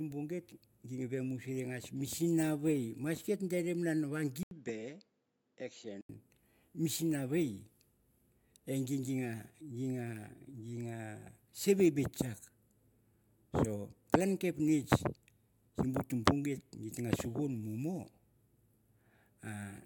tambu git ge ramusir nas sinavegi. maski et sure ngan ge bear actsen sinave grana seve. bear kutch palan kernitch simbu tumbu git nge